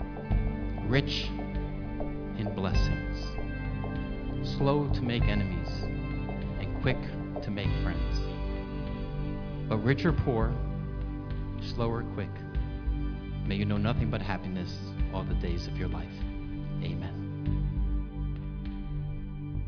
rich in blessings, slow to make enemies, and quick to make friends. But rich or poor, slow or quick, may you know nothing but happiness all the days of your life. Amen.